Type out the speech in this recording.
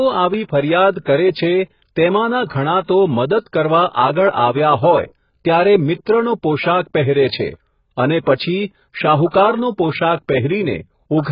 આવી ફરિયાદ કરે છે, તેમાંના ઘણા તો મદદ કરવા આગળ આવ્યા હોય, ત્યારે મિત્રનો પોશાક પહેરે છે, અને પછી શાહુકારનો પોશાક પહેરીને,